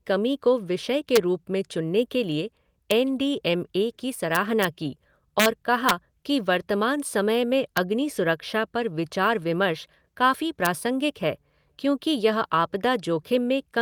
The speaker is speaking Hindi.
कमी को विषय के रूप में चुनने के लिए एन डी एम ए की सराहना की और कहा कि वर्तमान समय में अग्नि सुरक्षा पर विचार विमर्श काफी प्रासंगिक है क्योंकि यह आपदा जोखिम में